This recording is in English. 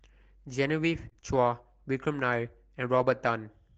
Genevieve Chua Vikram Nair and Robert Tan